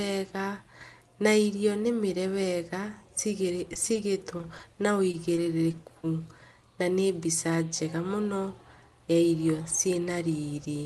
wega na irio nĩmĩre wega cigĩtwo na wĩigĩrĩrĩku na nĩ mbica njega mũno ya irio ciĩna riri